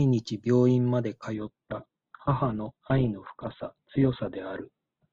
日病院まで通った、母の愛の深さ、強さである。